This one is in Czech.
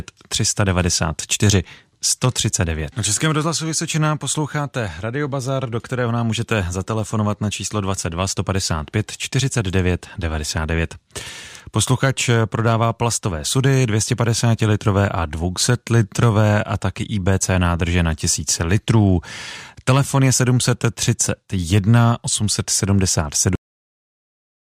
394 139. Na Českém rozhlasu Vysočená posloucháte Radio Bazar, do kterého nám můžete zatelefonovat na číslo 22 155 49 99. Posluchač prodává plastové sudy 250 litrové a 200 litrové a taky IBC nádrže na tisíce litrů. Telefon je 731 877